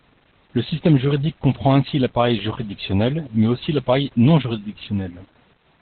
Le système juridique comprend ainsi l'appareil juridictionnel, mais aussi l'appareil non-juridictionnel.